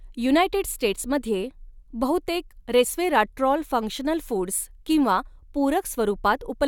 United स्टेट्समध्ये बहुतेक resveratrol functional foods किंवा पूरक स्वरूपात